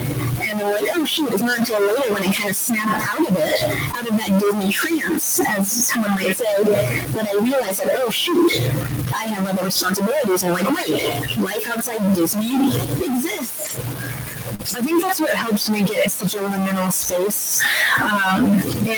And I'm like, oh shoot, it's not until later when I kind of snap out of it, out of that Disney trance, as one might say, that I realize that, oh shoot, I have other responsibilities. And like, wait, life outside Disney exists. I think that's what helps make it such a liminal space. Um, and it's